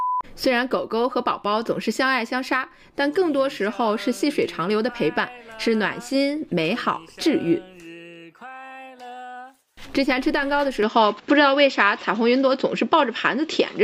虽然狗狗和宝宝总是相爱相杀，但更多时候是细水长流的陪伴，是暖心、美好、治愈。之前吃蛋糕的时候，不知道为啥彩虹云朵总是抱着盘子舔着